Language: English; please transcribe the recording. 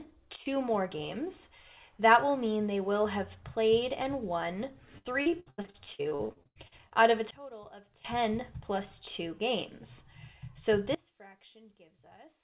two more games, that will mean they will have played and won 3 plus 2 out of a total of 10 plus 2 games. So this fraction gives us